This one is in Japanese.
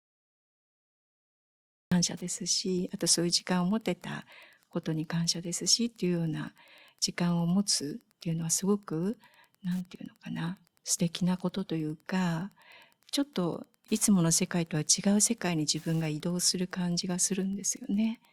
感謝ですし、あとそういう時間を持てたことに感謝ですし、っていうような時間を持つっていうのはすごく、なんていうのかな、素敵なことというか、ちょっといつもの世界とは違う世界に自分が移動する感じがするんですよね。